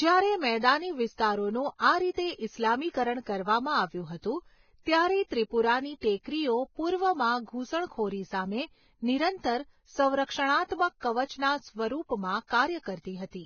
જ્યારે મેદાની વિસ્તારોનું આ રીતે ઈસ્લામીકરણ કરવામાં આવ્યું હતું, ત્યારે ત્રિપુરાની ટેકરીઓ પૂર્વમાં ઘૂસણખોરી સામે નિરંતર સંરક્ષણાત્મક કવચના સ્વરૂપમાં કાર્ય કરતી હતી.